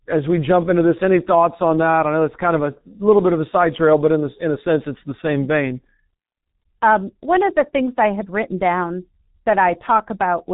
as we jump into this, any thoughts on that? I know it's kind of a little bit of a side trail, but in this, in a sense, it's the same vein. Um, one of the things I had written down that I talk about